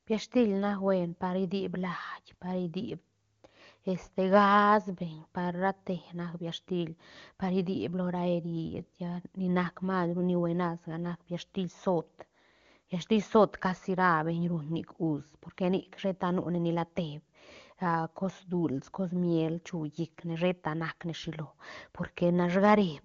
Biash til nac buen par diip lait par diip este ghas beñ par ra te nac biash til par diip lo ra erid lla ni nac mas ru ni huenas ga nac biash til zoot biash til zoot casi ra beñ ruñ nic us porque nic sheta nu nila te cos duls cos miel chu llic ne sheta nac ne shilo porque nash gare